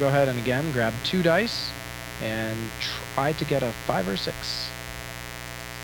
go ahead and again grab two dice and try to get a five or six.